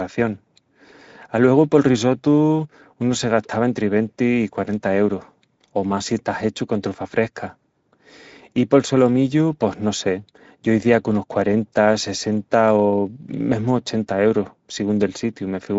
ración. Aluegu, pol risottu, unu se gastava entri venti i quarenta eurus, o más si está hechu con trufa fresca. I pol solomillu, pos no sé, yo izía qu'unus quarenta, sessenta o mesmu ochenta eurus, sigún del sitiu... me figuru